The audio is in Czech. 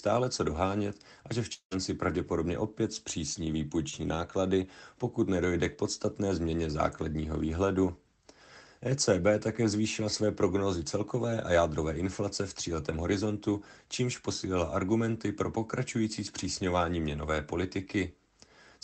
stále co dohánět a že v červenci pravděpodobně opět zpřísní výpůjční náklady, pokud nedojde k podstatné změně základního výhledu. ECB také zvýšila své prognózy celkové a jádrové inflace v tříletém horizontu, čímž posílila argumenty pro pokračující zpřísňování měnové politiky.